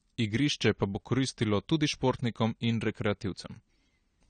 Igrišče pa bo koristilo tudi športnikom in rekreativcem.